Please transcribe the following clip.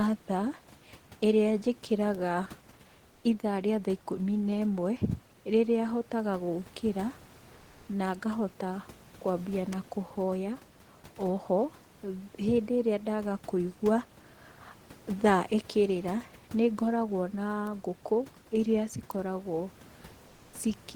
thaa, ĩrĩa njĩkĩraga itha rĩa tha ikũmi ne mwe, rĩrĩa hotaga gũkĩra, na ngahota kwambia na kũhoya. O ho, hĩndĩ ĩrĩa ndagakũigua tha ĩkĩrĩra, nĩ ngoragwo na ngũkũ iria cikoragwo